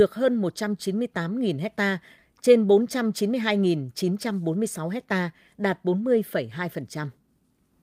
được hơn 198.000 ha, trên 492.946 ha, đạt 40,2%.